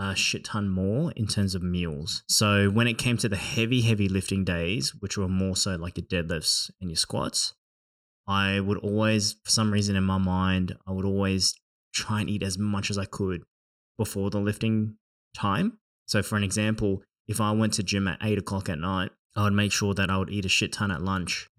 a shit ton more in terms of meals. So when it came to the heavy, heavy lifting days, which were more so like your deadlifts and your squats, I would always, for some reason in my mind, I would always try and eat as much as I could before the lifting time. So, for an example, if I went to gym at eight o'clock at night, I would make sure that I would eat a shit ton at lunch,